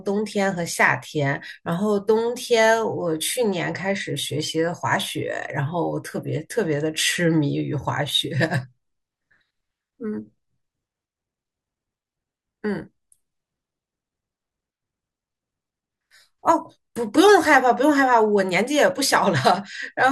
冬天和夏天。然后冬天我去年开始学习了滑雪，然后我特别特别的痴迷于滑雪。嗯嗯，哦，不不用害怕，不用害怕，我年纪也不小了。然